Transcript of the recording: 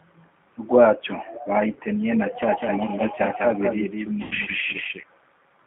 Rwacyo bayitemye na cya kimasa cya kabiri cy umushishe